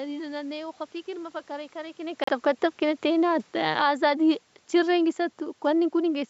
نرینہ نا نے اوخہ فکر مفک۔ کرے کرے ای کہ نا، کتو کتو ای کہ نا۔ تینا آزادی ئے چرینگسہ تو کننگ کنگ کیسہ۔